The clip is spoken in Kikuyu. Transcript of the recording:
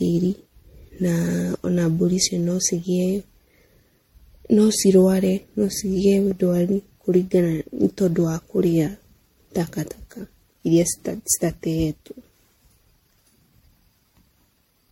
tĩri, na ona mbũri icio no cigĩe, no cirware, no cigĩe ndwari kũringana, tondũ wa kũria takataka iria citatetwo.